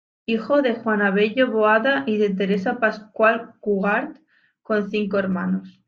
Hijo de Juan Abelló Boada y de Teresa Pascual Cugat, con cinco hermanos.